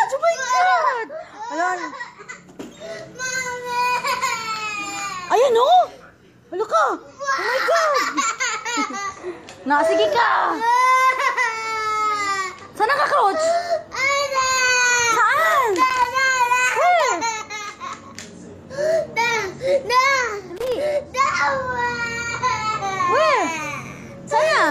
Oh my God! Ayan. Ayan Oh. Alo ka! Oh my God! Na, sige ka! Saan ang kakroach? Saan? Hey! Da! Da! Da! Da!